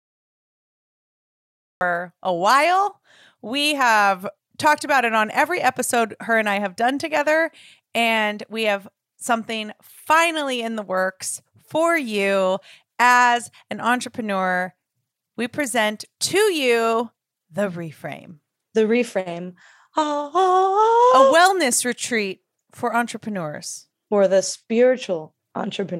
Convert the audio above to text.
for a while. We have talked about it on every episode her and I have done together, and we have something finally in the works for you as an entrepreneur. We present to you the reframe. The reframe. Oh. A ah. wellness retreat for entrepreneurs. For the spiritual entrepreneur